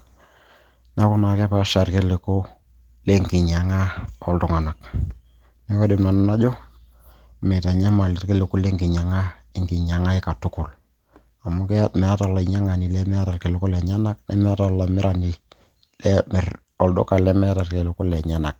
Neeku naa kepaasha irkiliku lenkinyang'a oltung'anak. Neeku ore nanu najo, meitanyamal irkiliku lenkinyang'a enkinyang'a ai katukul. Amu meeta olainyang'ani lemeeta irkiliku lenyanak, nemeeta olamirani olduka lemeeta irkiliku lenyanak.